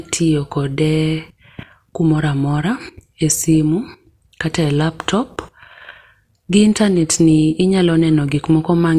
tiyo kode ku moro amora e simo kata e laptop. Gi internet ni inyalo neno gik moko ma